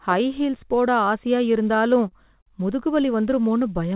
high heels போட ஆசையா இருந்தாலும் முதுகு வலி வந்துருமோன்னு